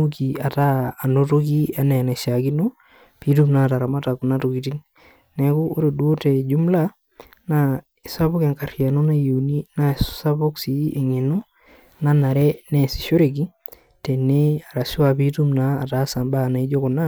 itumoki ataa anotoki enaa enaishaakino, pitum naa ataramata kuna tokiting. Neeku ore duo te jumla, naa kisapuk enkarriyiano nayieuni na sapuk si eng'eno, nanare nesishoreki, tene arashua pitum naa ataasa imbaa naijo kuna,